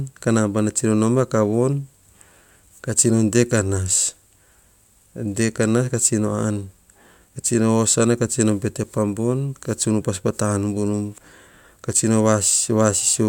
kanabana tsino nao ma kavon. Katsino de ka nas de ka nas ka tsino an. Ka tsino osana ka bete pabon. Ka tsino tsuan upas pata nubunubu. Ka tsino vasisio